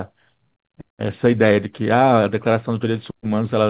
essa ideia de que ah, a Declaração dos Direitos Humanos ela